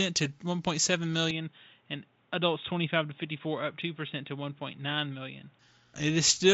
to 1.7 million and adults 25 to 54 up 2% to 1.9 million. It is still